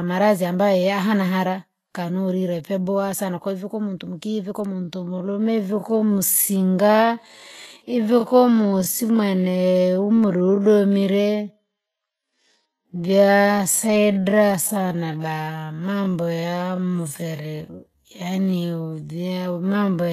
malazi ambayo hayana haraka nulive ve boha sana. kwahivu muntu mkivo, kumuntu mulume, kumusinga. Hivyo kumusi mwene umuru domire. Vyasaidira sana da manbo ya muviri, yaani uvia, mambo